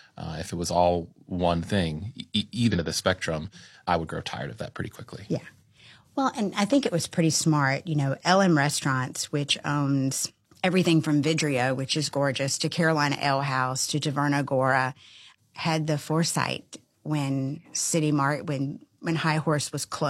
uh, if it was all one thing, e- either of the spectrum, I would grow tired of that pretty quickly. Yeah. Well, and I think it was pretty smart. You know, LM Restaurants, which owns everything from Vidrio, which is gorgeous, to Carolina Ale House, to Taverna Agora, had the foresight when City Mart, when when High Horse was